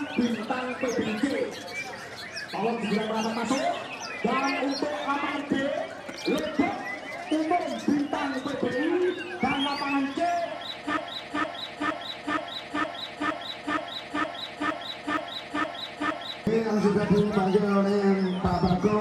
bintang PBG tolong segera merasa masuk dan untuk lapangan B juga dipanggil oleh Pak Bagong